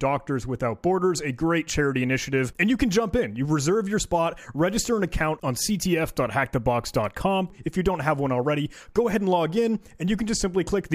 Doctors Without Borders, a great charity initiative, and you can jump in. You reserve your spot, register an account on ctf.hackthebox.com. If you don't have one already, go ahead and log in, and you can just simply click the